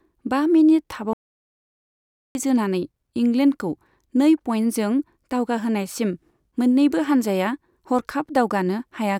बा मिनिट थाबावनायाव जोनानै इंग्लेन्डखौ नै पइन्टजों दावगाहोनायसिम मोननैबो हानजाया हरखाब दावगानो